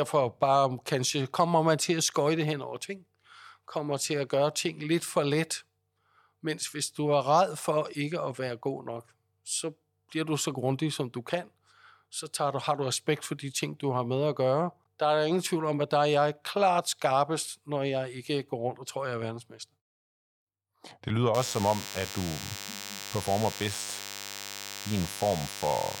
derfor bare kanskje kommer man til at skøjte hen over ting, kommer til at gøre ting lidt for let, mens hvis du er ræd for ikke at være god nok, så bliver du så grundig, som du kan. Så tager du, har du respekt for de ting, du har med at gøre. Der er ingen tvivl om, at der er jeg klart skarpest, når jeg ikke går rundt og tror, jeg er verdensmester. Det lyder også som om, at du performer bedst i en form for,